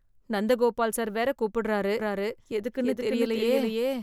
Nandagopal sir வேற கூப்பிடுறாரு எதுக்குன்னு தெரியலையே!